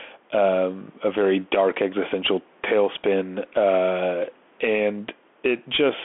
um, a very dark existential tailspin, uh, and it just